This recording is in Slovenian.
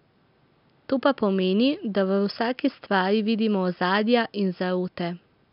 To pa pomeni, da v vsaki stvari vidimo ozadja in zarote.